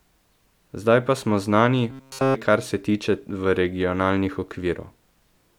Zdaj pa smo znani, vsaj kar se tiče v regionalnih okvirov.